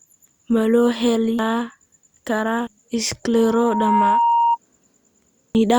ma loo heli karaa scleroderma